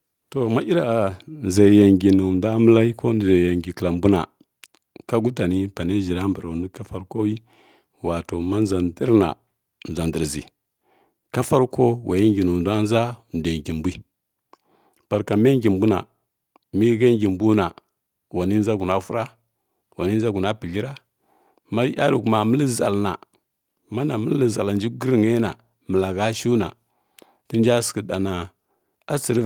Tomaira nʒaya ngi nundua məli ko nʒaye ngi nlambuna kakutani pane ʒhərambara nuka farkowi wato manʒa ndrna nʒa ndrʒi ka farko waya ngi nunda nʒa ndui ngi mbui barka mengi mbuna mihəngi mbuna wani nzla huna vura wani nʒa hunu pighəra mari yaruhuma məli zaləna mlana məli ʒalənji grinya na malahəshuna tirja sighə ɗana a tsiriviba